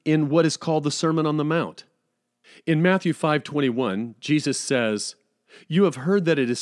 in what is called the Sermon on the Mount. In Matthew 5:21, Jesus says, "You have heard that it is